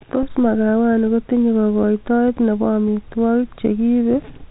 tos magawanin kotinye kogoitoet nebo omitwogik chegiibe ii